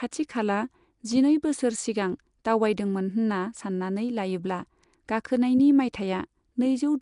खाथि खाला जिनै बोसोर सिगां दावबायदोंमोन होन्ना सान्नानै लायोब्ला, गाखोनायनि मायथाइया नैजौ